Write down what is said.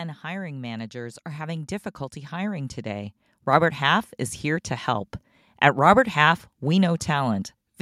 hiring managers are having difficulty hiring today. Robert Half is here to help. At Robert Half, we know talent.